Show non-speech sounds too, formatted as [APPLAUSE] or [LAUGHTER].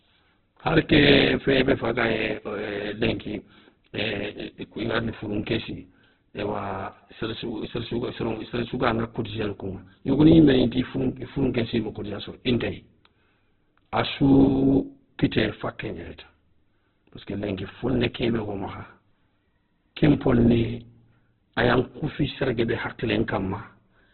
Hari ké féyé bé fagayé lenki [HESITATION] i ga tini fourou nkéssi, éywa séré sougay anga cotiséné kouŋa, yogoni yimé inti fourou fourou nkéssi yimé cotisation intéy, assou kité faké gnayta. paské lenki foné kébé go makha ké nponé a yan khoufi séré guébé hakhilé nkama.